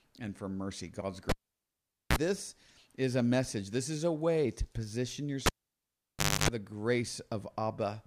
and for mercy, God's grace this is a message. This is a way to position yourself the grace of Abba,